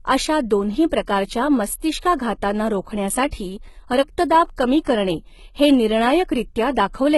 अशा दोन्ही प्रकारच्या मस्तिष्काघातांना रोखण्यासाठी रक्तदाब कमी करणे हे निर्णायकरीत्या दाखवले